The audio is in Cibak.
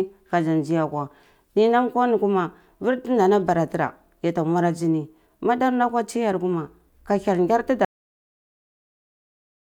ka zi nzi akwa yi nam akwa ni kuma var ti nana baratara yata nuri azuni madar yar akwa tseyayar kuma ka hyel ngar tidar ngar